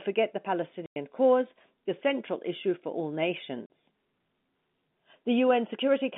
forget the Palestinian cause, the central issue for all nations. The UN Security